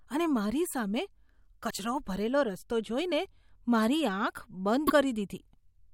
અને મારી સામે કચરો ભરેલો રસ્તો જોઈને મારી આંખ બંધ કરી દીધી.